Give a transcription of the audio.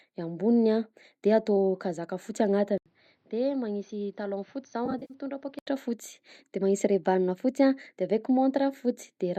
ny amboniny de atao kazaka fotsy anatiny de magnisy talon fotsy zaho a de mitondra poketra fotsy de magnisy rayban fotsy a de avec montre fotsy de